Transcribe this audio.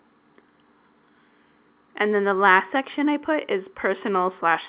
And then the last section I put is personal slash